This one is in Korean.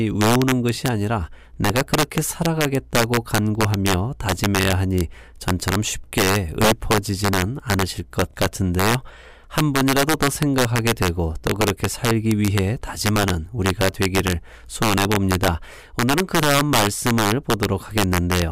외우는 것이 아니라 내가 그렇게 살아가겠다고 간구하며 다짐해야 하니 전처럼 쉽게 읊어지지는 않으실 것 같은데요. 한 번이라도 더 생각하게 되고 또 그렇게 살기 위해 다짐하는 우리가 되기를 소원해 봅니다. 오늘은 그 다음 말씀을 보도록 하겠는데요.